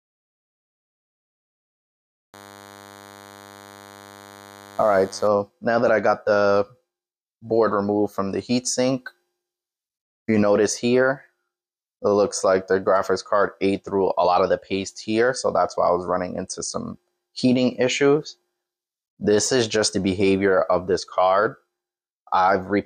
All right, so now that I got the board removed from the heatsink, you notice here, it looks like the graphics card ate through a lot of the paste here, so that's why I was running into some heating issues. This is just the behavior of this card. I've